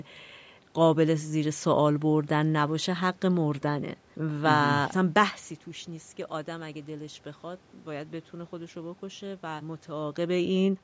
قابل زیر سوال بردن نباشه حق مردنه و اصلا بحثی توش نیست که آدم اگه دلش بخواد باید بتونه خودش رو بکشه و متعاقب این